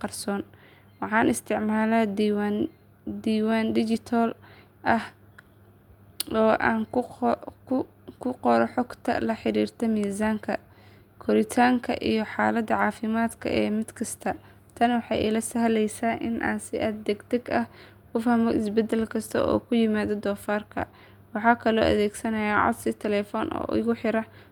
qarsoon. Waxaan isticmaalaa diiwaan digital ah oo aan ku qoro xogta la xiriirta miisaanka, koritaanka iyo xaaladda caafimaad ee mid kasta. Tani waxay ii sahlaysaa in aan si degdeg ah u fahmo isbeddel kasta oo ku yimaada doofaarka. Waxaan kaloo adeegsanayaa codsi taleefan oo igu xira